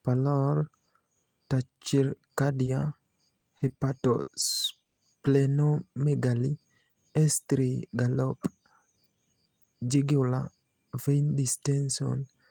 pallor, tachycardia, hepatosplenomegaly, S3 gallop, jugular vein distension,